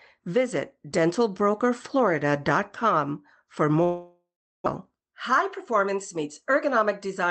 Visit dentalbrokerflorida.com for more detail. High performance meets ergonomic design